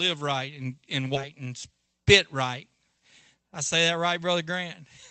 live right and, and right and spit right. I say that right, Brother Grant.